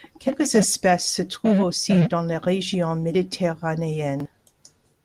Quelques espèces se trouvent aussi dans la région méditerranéenne.